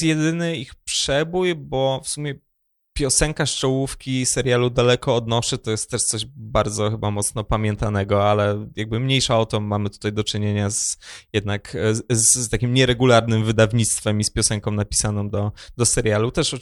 jedyny ich przebój, bo w sumie piosenka z czołówki serialu Daleko Noszy to jest też coś bardzo chyba mocno pamiętanego, ale jakby mniejsza o to mamy tutaj do czynienia z jednak e, z, z takim nieregularnym wydawnictwem i z piosenką napisaną do, do serialu, też